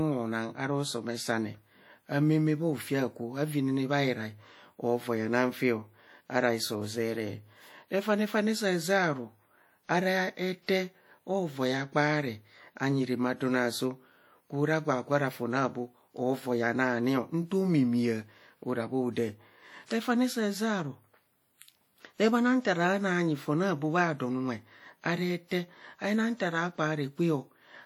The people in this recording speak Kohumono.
anang ara somesane. amame bha ofii akwo avinene bhairai avoid anang feo ara hiso zeree refane fane sazaro are eye avoid akpaare anyi ramaadon aaso gwo raa gwa agwo ara fon a boo. ovoi ana ni o. nto mimia ora bhodaa. refane saa zaa aro re bhano nta ra naa nyi fon a boo bha donunwe are eye ayina nta ra kpaara kweee